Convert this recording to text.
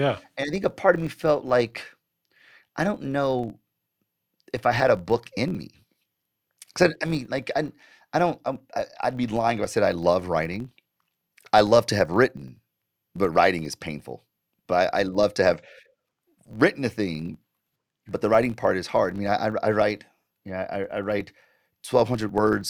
yeah and i think a part of me felt like i don't know if i had a book in me because I, I, mean like i, I don't I'm, um, I, would be lying if i said i love writing i love to have written but writing is painful. But I, I love to have written a thing, but the writing part is hard. I mean, I, I write, you know, I, I write 1,200 words